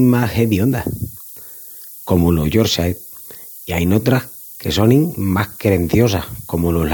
más hediondas comu los yorkshire i ain otras que sonin más querenciosas comu los